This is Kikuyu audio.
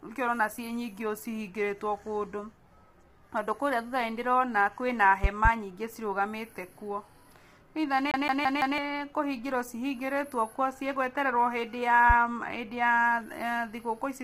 nĩkĩo ũrona ci nyingĩ ũũ cihingĩrĩtwo kũndũ, tondũ kũrĩa thutha nĩndĩrona kwĩna hema nyingĩ cirũgamĩte kuo, either nĩkũhingĩruo cihingĩrĩtuo kuo cigwetererwo hĩndĩ ya hĩndĩ ya thigũkũ ici